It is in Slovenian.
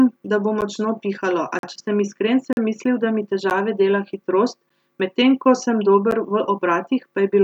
da bo močno pihalo, a če sem iskren, sem mislil, da mi težave dela hitrost, medtem ko sem dober v obratih, pa je